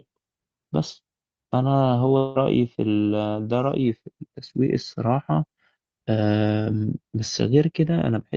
بس انا هو رأيي في ال... ده رأيي في التسويق الصراحة أم، بس غير كده انا بحس